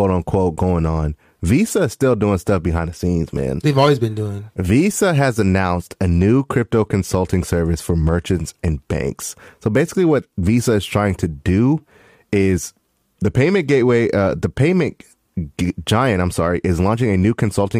unquote going on, Visa is still doing stuff behind the scenes, man. They've always been doing. Visa has announced a new crypto consulting service for merchants and banks. So basically, what Visa is trying to do is the payment gateway, uh, the payment g- giant, I'm sorry, is launching a new consulting